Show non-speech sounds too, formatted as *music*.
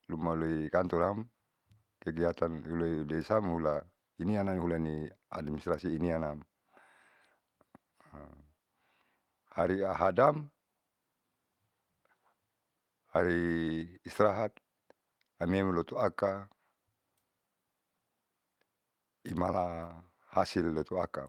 lumaloikantoram kegiatan iloi desa mula inianam ulai administrasi inianam *noise* *hesitation* hari ahadam harii israhat ameume loto aka imaha hasil loto aka.